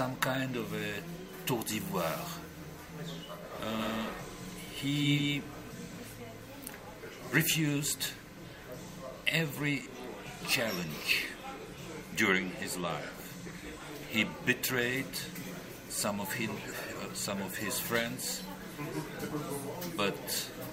kind of a tour d'ivoire. Uh, he refused every challenge during his life. He betrayed some of his, uh, some of his friends, but